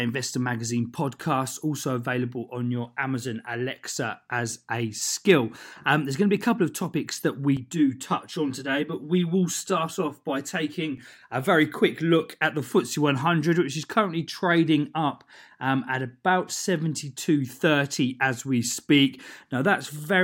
Investor Magazine podcast, also available on your Amazon Alexa as a skill. Um, there's going to be a couple of topics that we do touch on today, but we will start off by taking a very quick look at the FTSE 100, which is currently trading up um, at about 72.30 as we speak. Now, that's very